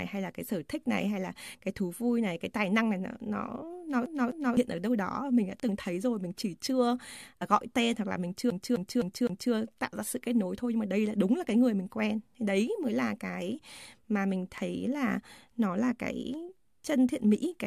hay là cái sở thích này hay là cái thú vui này cái tài năng này nó nó nó hiện ở đâu đó mình đã từng thấy rồi mình chỉ chưa gọi tên hoặc là mình chưa tạo ra sự kết nối thôi nhưng mà đây là đúng là cái người mình quen đấy mới là cái mà mình thấy là nó là cái chân thiện mỹ